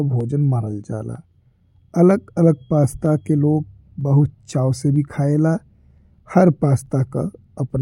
भोजन मानल जाला, अलग-अलग पास्ता के लोग बहुत चाव से भी खाइला। हर पास्ता का